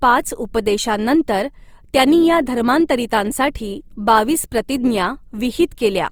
पाच उपदेशांनंतर त्यांनी या धर्मांतरितांसाठी बावीस प्रतिज्ञा विहित केल्या.